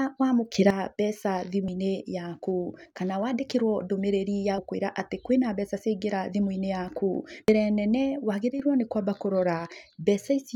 wamũkĩra mbeca thimũ-inĩ yaku, kana wandĩkĩrwo ndũmĩrĩri ya gũkwĩra atĩ kwĩna mbeca ciaingĩra thimũ-inĩ yaku, mbere nene, wagĩrĩirwo nĩkwamba kũrora mbeca icio